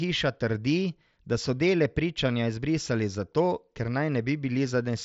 hiša trdi, da so dele pričanja izbrisali zato, ker naj ne bi bili